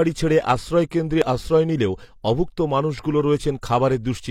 ছেড়ে আশ্রয় কেন্দ্রে আশ্রয় নিলেও অভুক্ত মানুষগুলো রয়েছেন খাবারের